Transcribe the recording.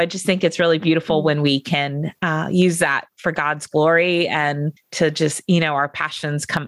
I just think it's really beautiful mm-hmm. when we can uh, use that for God's glory and to just, you know, our passions come